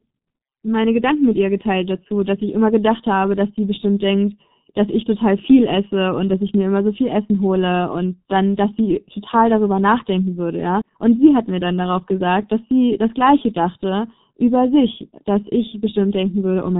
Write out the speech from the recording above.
meine Gedanken mit ihr geteilt dazu, dass ich immer gedacht habe, dass sie bestimmt denkt, dass ich total viel esse und dass ich mir immer so viel Essen hole und dann, dass sie total darüber nachdenken würde, ja. Und sie hat mir dann darauf gesagt, dass sie das Gleiche dachte über sich, dass ich bestimmt denken würde, oh mein